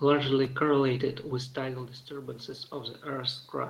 largely correlated with tidal disturbances of the earth's crust.